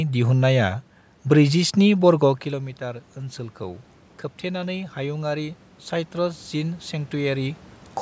दिहुननाया ब्रैजि-स्नि बर्ग किलोमीटर ओनसोलखौ खोबथेनानै हायुङारि साइट्रस जीन सेंकटुयारी-कम-बायोस्फीयर